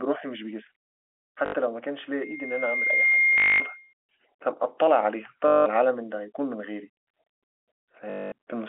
بروحي مش بجسم حتى لو ما كانش ليا ايدي ان انا اعمل اي حاجه بس اشوفها فاهم اطلع عليها اطلع على العالم اللي هيكون من غيري فاهم في